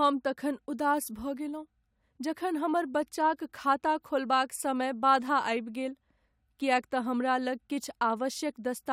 हम तखन उदास भऽ गेलहुँ जखन हमर बच्चाक खाता खोलबाक समय बाधा आबि गेल किएक तँ हमरा लग किछु आवश्यक